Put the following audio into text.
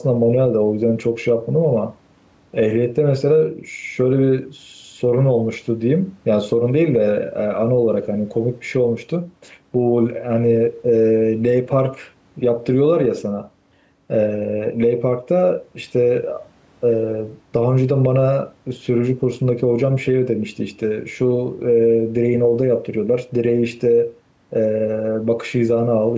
aslında manuel de o yüzden çok şey yapmadım ama Ehliyette mesela şöyle bir sorun olmuştu diyeyim. Yani sorun değil de e, ana olarak hani komik bir şey olmuştu. Bu hani e, Ley Park yaptırıyorlar ya sana. Ee, Ley Park'ta işte e, daha önceden bana sürücü kursundaki hocam şey demişti işte şu e, direğin orada yaptırıyorlar. Direği işte e, bakış hizanı al